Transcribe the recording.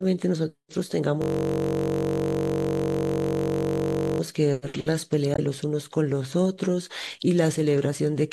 nosotros tengamos que ver las peleas los unos con los otros y la celebración de